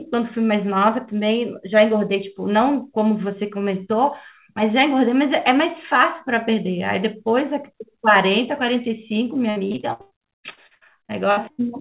quando fui mais nova, também já engordei, tipo, não como você comentou, mas já engordei, mas é mais fácil para perder. Aí depois, a 40, 45, minha amiga, o negócio não